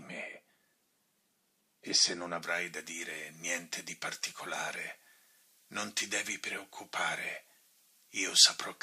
me e se non avrai da dire niente di particolare, non ti devi preoccupare, io saprò